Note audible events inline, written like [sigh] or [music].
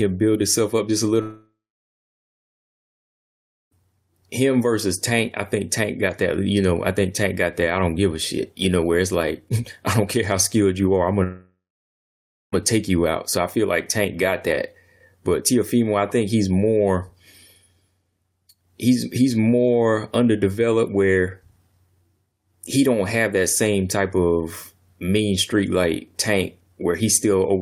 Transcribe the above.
him build himself up just a little him versus Tank, I think Tank got that, you know, I think Tank got that I don't give a shit, you know, where it's like, [laughs] I don't care how skilled you are, I'm gonna gonna take you out. So I feel like Tank got that. But Teofimo, I think he's more he's he's more underdeveloped where he don't have that same type of mean street like Tank where he still